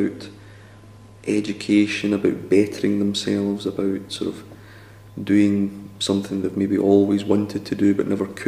about education, about bettering themselves, about sort of doing something they've maybe always wanted to do but never could